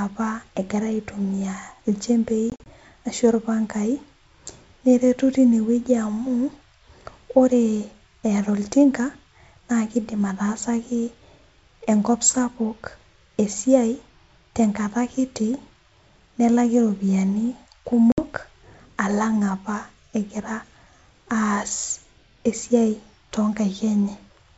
apa egira aitumiya ilchembei , ashu ilpangai , amu ore eeta oltinga naakidim ataasaki enkop sapuk esiai tengata kiti nelaki iropiyiani kumok alang apa egira aas esisi toonkaik enye.